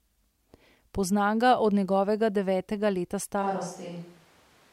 Poznam ga od njegovega devetega leta starosti.